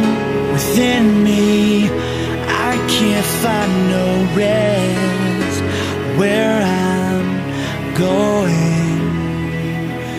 within me, I can't find no rest. Where I'm going